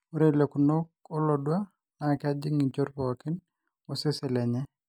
ore lekunok olodua na kejing njot pookin osesen lenye